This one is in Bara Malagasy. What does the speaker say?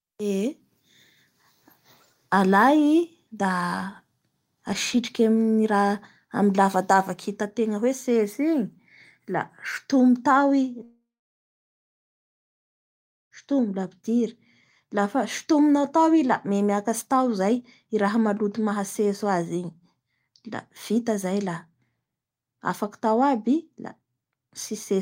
Eee! alay i da asitriky amin'ny rah'amin'ny lavandavaky hitategna hoe tsetsy igny la sotmy tao i sotomy a ampidiry, lafa sotominaa tao i la mihamiakatry tao zay i raha maoto mahatentso azy igny la vita zay la afaky tao aby i la tsy tentso